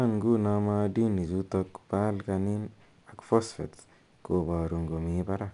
nguno maadini chutok po alkalin ak phosphatse koboru ngomii barak.